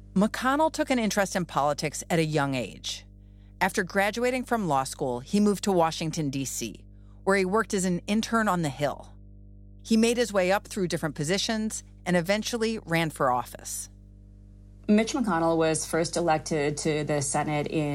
McConnell took an interest in politics at a young age. After graduating from law school, he moved to Washington, D.C., where he worked as an intern on the Hill. He made his way up through different positions and eventually ran for office. Mitch McConnell was first elected to the Senate in